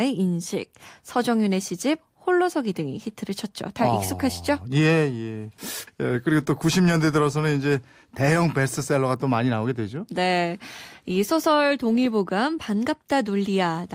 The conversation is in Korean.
인식, 서정윤의 시집, 홀로서기 등이 히트를 쳤죠. 다 어, 익숙하시죠? 예, 예, 예. 그리고 또 90년대 들어서는 이제 대형 베스트셀러가 또 많이 나오게 되죠. 네. 이 소설 동의보감 반갑다 놀리야